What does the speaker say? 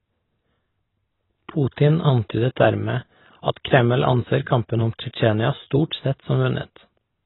Putin antydet dermed at Kreml anser kampen om Tsjetsjenia stort sett som vunnet.